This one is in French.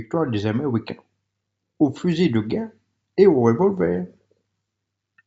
Victoire des Américains, au fusil de guerre et au revolver.